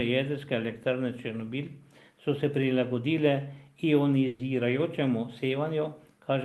jedrske elektrarne Černobil so se prilagodile ionizirajočemu sevanju, kaže